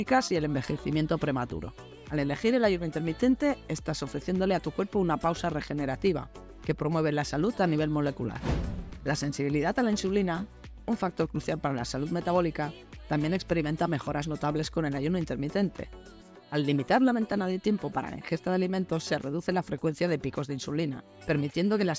crónicas y el envejecimiento prematuro. Al elegir el ayuno intermitente, estás ofreciéndole a tu cuerpo una pausa regenerativa, que promueve la salud a nivel molecular. La sensibilidad a la insulina, un factor crucial para la salud metabólica, también experimenta mejoras notables con el ayuno intermitente, al limitar la ventana de tiempo para la ingesta de alimentos se reduce la frecuencia de picos de insulina, permitiendo que las